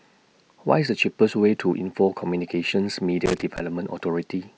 What IS The cheapest Way to Info Communications Media Development Authority